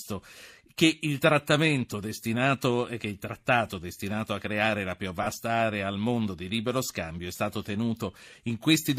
visto che il, destinato, che il trattato destinato a creare la più vasta area al mondo di libero scambio è stato tenuto in questi